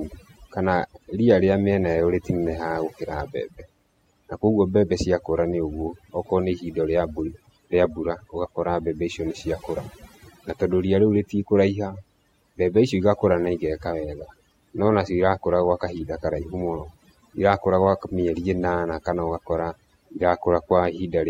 kana ria rĩa mĩena ĩyo rĩtinenehaga gũkĩra mbembe, na koguo mbembe ciakũra nĩ ũguo, okorwo nĩ ihinda rĩa mbũri rĩa mbura ũgakora mbembe icio nĩ ciakũra, na tondũ ria rĩu rĩtikũraiha, mbembe icio igakũra na igeka wega, no nacio irakũra gwa kahinda karaihu mũno, irakũra gwa mĩeri ĩnana kana ũgakora irakũra gwa ihinda